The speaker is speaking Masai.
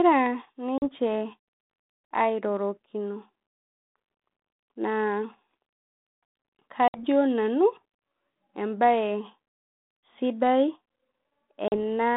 ninche airorokino. Naa kajo nanu ebae sidai ena